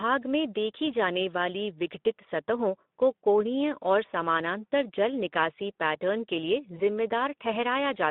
में देखी जाने वाली विघटित सतहों को कोणीय और समानांतर जल निकासी पैटर्न के लिए जिम्मेदार ठहराया